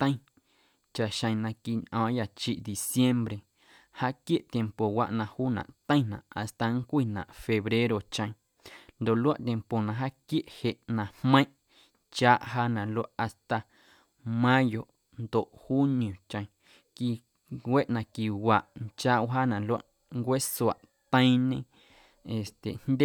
teiⁿ chaꞌxjeⁿ na quiñꞌo̱o̱ⁿyâ jaaquieꞌ tiempowaꞌ na juunaꞌ teiⁿnaꞌ hasta nncwinaꞌ febrerocheⁿ ndoꞌ luaꞌ tiempo na jaquieꞌ jeꞌ na jmeiⁿꞌ nchaaꞌ jaanaꞌ luaꞌ hasta mayoꞌ ndoꞌ juniocheⁿ quiweꞌ na quiwaꞌ nchaaꞌ wjaanaꞌ luaꞌ ncueesuaꞌ teiiⁿñe ee